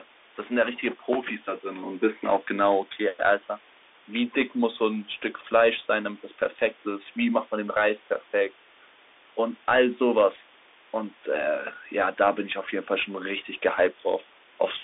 das sind ja richtige Profis da drin und wissen auch genau, okay, Alter, wie dick muss so ein Stück Fleisch sein, damit das perfekt ist, wie macht man den Reis perfekt, und all sowas. Und äh, ja, da bin ich auf jeden Fall schon richtig gehypt drauf. Auf